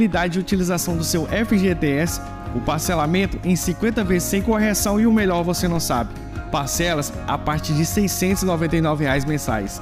de utilização do seu FGTS, o parcelamento em 50 vezes sem correção e o melhor você não sabe parcelas a partir de R$ 699 reais mensais.